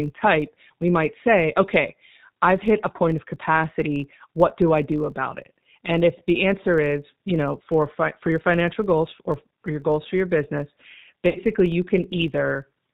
type we might say okay i've hit a point of capacity what do i do about it and if the answer is you know for fi- for your financial goals or, or your goals for your business basically you can either